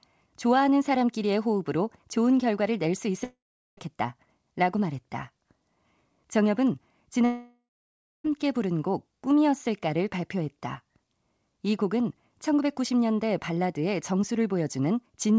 좋아하는 사람끼리의 호흡으로 좋은 결과를 낼 수 있을 생각했다. 라고 말했다. 정엽은 지난달 함께 부른 곡 꿈이었을까를 발표했다. 이 곡은 1990년대 발라드의 정수를 보여주는